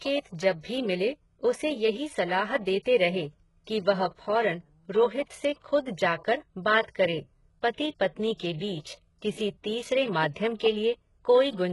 अनिकेत जब भी मिले, उसे यही सलाह देते रहे, कि वह फौरन रोहित से खुद जाकर, बात करे, पति पत्नी के बीच, किसी तीसरे माध्यम के लिए, कोई